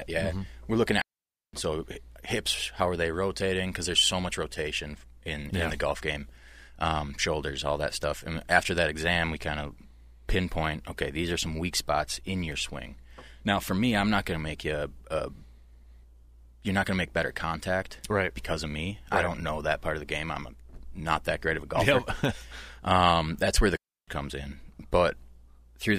Yeah, mm-hmm. we're looking at So hips, how are they rotating? Because there's so much rotation in, yeah. in the golf game um, shoulders, all that stuff. And after that exam, we kind of pinpoint okay, these are some weak spots in your swing. Now, for me, I'm not going to make you a, a you're not going to make better contact right. because of me. Right. I don't know that part of the game. I'm a, not that great of a golfer. Yep. um, that's where the comes in. But through